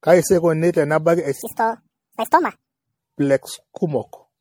Kaji sa eikoni tenebaki e esteatocystoma plexkumok?